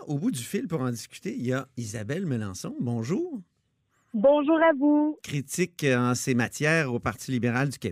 au bout du fil pour en discuter, il y a Isabelle Melançon. Bonjour. Bonjour à vous. Critique en ces matières au Parti libéral du